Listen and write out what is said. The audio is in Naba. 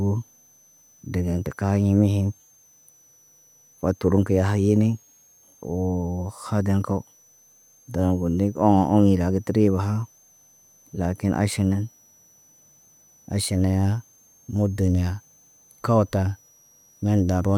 tabo. De den tə kayin mahem. Woo tuluŋg kə yi hayiniŋg, woo khadaŋg ko. Taabo ndik oŋgo oŋgo yagi təri bəha lakin aʃenan aʃeneya mude neya. Kaworta nen daro